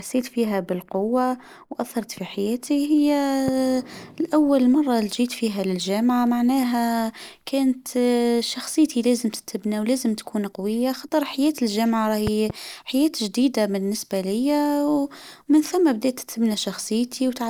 حسيت فيها بالقوة وأثرت في حياتي: هي لأول مره لجيت فيها للجامعة معناها كانت شخصيتي لأزم تتبنى ولازم تكون قوية خطر حياة الجامعة راي حياة جديدة بالنسبة ليا ومن ثم بدأت تتبني شخصيتي